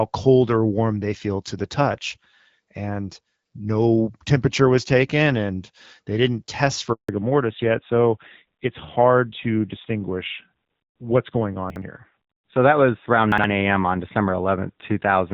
cold or warm they feel to the touch. And no temperature was taken and they didn't test for rigor mortis yet. So it's hard to distinguish what's going on here. So that was around 9 a.m. on December 11th,